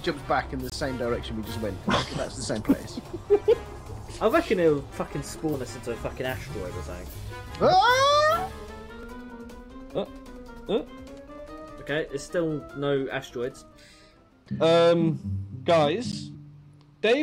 jumps back in the same direction we just went. That's the same place. I reckon he will fucking spawn us into a fucking asteroid or something. Ah! Uh, uh. Okay, there's still no asteroids. Um, guys, Dave